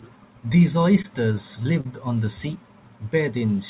These oysters lived on the sea bed in